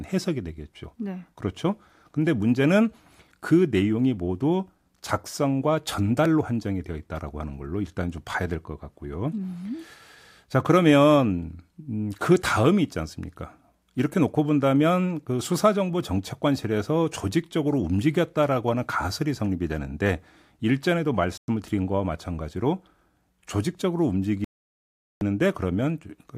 해석이 되겠죠. 네. 그렇죠? 근데 문제는 그 내용이 모두 작성과 전달로 한정이 되어 있다라고 하는 걸로 일단 좀 봐야 될 것 같고요. 음. 자 그러면 음, 그 다음이 있지 않습니까? 이렇게 놓고 본다면 그 수사정보 정책관실에서 조직적으로 움직였다라고 하는 가설이 성립이 되는데 일전에도 말씀을 드린 거와 마찬가지로 조직적으로 움직이는데 그러면 그